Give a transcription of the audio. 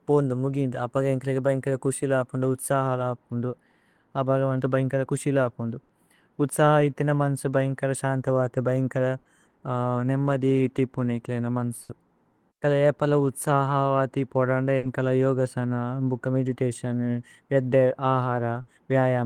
പുന്ദു മുഗിന്ദു അപഗ। ഏന്കല ഏന്കല ബൈന്കല കുസില പുന്ദു ഉത്സഹ ല। പുന്ദു അപഗ വന്ത ബൈന്കല കുസില പുന്ദു ഉത്സഹ। ഏതേന മന്സു ബൈന്കല ശന്ത വത ഭൈന്കല നേമ്മദി। ഇതി പുന്ദു ഏതേന മന്സു ഏന്കല ഏപല ഉത്സഹ വതി। പോദു രന്ദ ഏന്കല യോഗസന ബുക മേദിതതിഓനു ബേദ്ദ। ആഹര വ്യയമ